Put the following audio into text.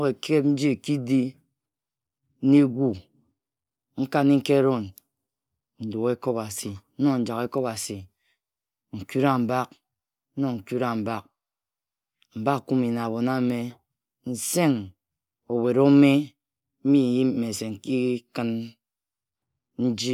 ekep nji ekidi, na egu, nkani-nka eron nrua ekobhasi. Nnog njang ekobhasi nkura mbak, nnog nkura, mba kume na abhon ame. Nseng owet ome mbi nyi mese nkikin nji